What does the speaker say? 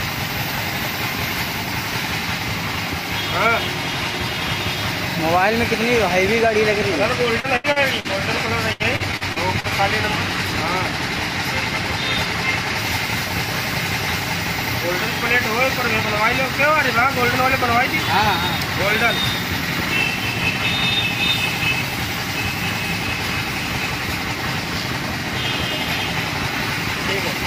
mobile में कितनी heavy गाड़ी लग रही है गोल्डन है गाड़ी गोल्डन कलर नहीं है और ऊपर खाली नंबर हाँ गोल्डन प्लेट हो पर बनवाई लो क्यों अरे वाह गोल्डन वाले बनवाई थी हाँ हाँ गोल्डन